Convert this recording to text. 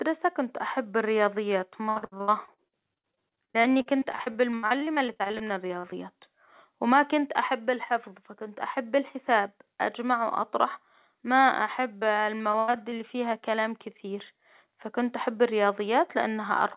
كنت أحب الرياظيات مرة، لاني كنت أحب المعلمة اللي تعلمنا الرياظيات، وما كنت أحب الحفظ ، فكنت أحب الحساب، أجمع وأطرح ما أحب المواد اللي فيها كلام كثير، فكنت أحب الرياظيات لأنها